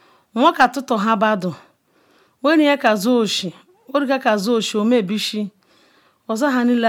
werinka zonoshin worokaker zonoshin